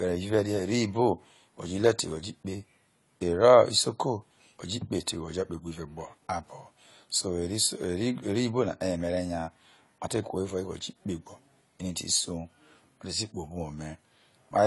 Oghere ivne ero iyibo igho iherte ighojo ikpe ero soko ighojo ikpe te ighojo kpegbive gbo abo so ero iso ero ere iyibo na eye mere nyq ate kuho evao ighojo ikpe iminiti iso me re ti kpobo uwoime aje